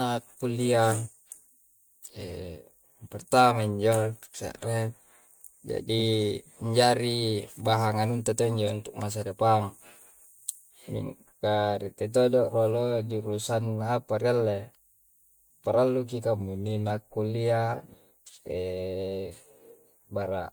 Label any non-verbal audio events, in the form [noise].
kullia [hesitation] pertama injo, se're, jadi anjari bahang anunta to, injo untuk masa depang. Mingka ritte todo' rolo jurusang apa rialle. Parallu ki kamunnina akkullia [hesitation] bara'